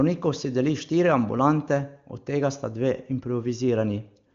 zdravnikov si deli štiri ambulante, od tega sta dve improvizirani.